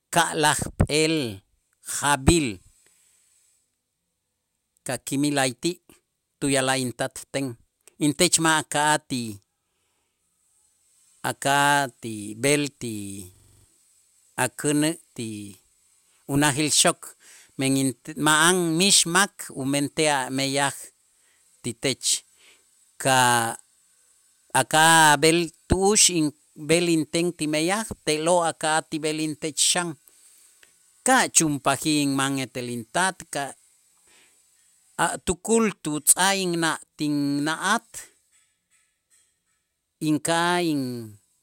ka'lajp'eel jaab'il ka' kimij la'ayti' tuya'laj intat ten intech ma' aka'aj ti aka'aj ti b'el ti akänä' ti unajilxok, men ma'an mixmak umentej ameyaj ti tech, ka' aka'aj b'el tu'ux inb'el inten ti meyaj te'lo' aka'aj ti b'el intech xan ka' chunpajij inman etel intat ka' a' tukul tutz'aj inna' tinna'at inka'aj in-